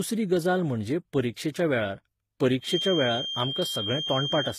दुसरी गजाल म्हणजे परिक्षेच्या वेळार, परिक्षेच्या वेळार, आमकां सगळें तोंडपाठ आसता.